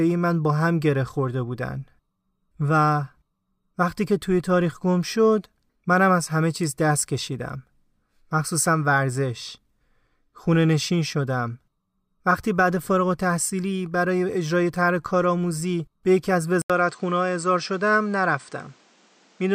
من با هم گره خورده بودن. و وقتی که توی تاریخ گم شد منم از همه چیز دست کشیدم. مخصوصا ورزش. خونه نشین شدم. وقتی بعد فارغ و تحصیلی برای اجرای طرح کارآموزی به یکی از وزارت خونه ازار شدم نرفتم.